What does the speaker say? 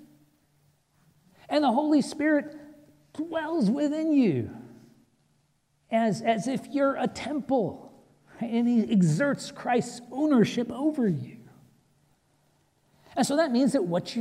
And the Holy Spirit dwells within you as, as if you're a temple, and he exerts Christ's ownership over you. And so that means that what you